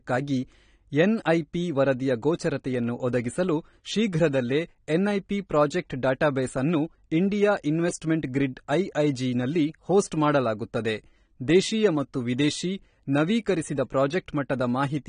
ಸಹಾಯಕ್ಕಾಗಿ ಎನ್ಐಪಿ ವರದಿಯ ಗೋಚರತೆಯನ್ನು ಒದಗಿಸಲು ಶೀಘ್ರದಲ್ಲೇ ಎನ್ಐಪಿ ಪ್ರಾಜೆಕ್ಟ್ ಡೇಟಾಬೇಸ್ ಅನ್ನು ಇಂಡಿಯಾ ಇನ್ವೆಸ್ಟ್ಮೆಂಟ್ ಗ್ರಿಡ್ ಐಐಜಿ ನಲ್ಲಿ ಹೋಸ್ಟ್ ಮಾಡಲಾಗುತ್ತದೆ ದೇಶೀಯ ಮತ್ತು ವಿದೇಶಿ, ನವೀಕರಿಸಿದ ಪ್ರಾಜೆಕ್ಟ್ ಮಟ್ಟದ ಮಾಹಿತಿಯನ್ನು